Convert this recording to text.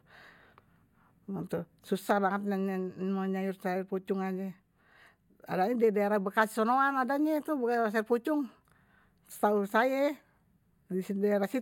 Susah banget nyayur sayur pucung aja. Ada di daerah bekasi sonoan adanya, itu sayur pucung. Sayur sayur. setahu saya didaerah